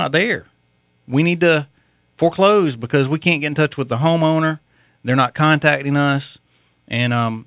not there. We need to foreclose because we can't get in touch with the homeowner. They're not contacting us. And um,